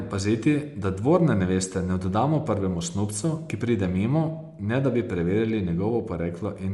paziti, da dvorne neveste ne oddamo prvemu snubcu, ki pride mimo, ne da bi preverili njegovo poreklo in